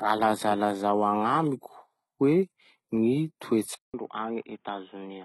Mba lazalazao agnamiko hoe gny toetsandro agny Etazonia?